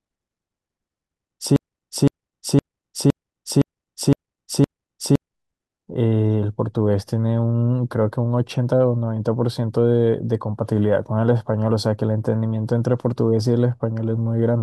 Sí, Eh, el portugués tiene un, creo que un 80 o 90% de, de compatibilidad con el español, o sea que el entendimiento entre el portugués y el español es muy grande.